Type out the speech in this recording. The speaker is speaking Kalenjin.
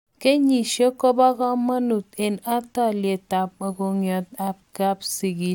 kenyishek ko ba kamanut eng ataliet ab mokongiat ab kapsikisho